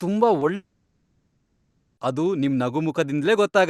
ತುಂಬಾ ಒಳ್ಳೆ ಅದು ನಿಮ್ ನಗುಮುಖದಿಂದ್ಲೇ ಗೊತ್ತಾಗತ್ತೆ.